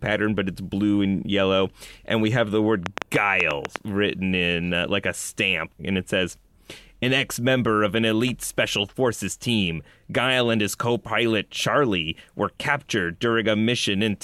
pattern, but it's blue and yellow. And we have the word guile written in uh, like a stamp, and it says, an ex member of an elite special forces team, Guile and his co pilot Charlie were captured during a mission in